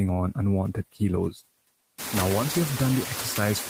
on unwanted kilos. Now, once you have done the exercise